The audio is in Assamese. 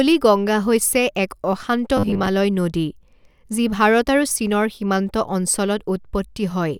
ধৌলিগংগা হৈছে এক অশান্ত হিমালয় নদী যি ভাৰত আৰু চীনৰ সীমান্ত অঞ্চলত উৎপত্তি হয়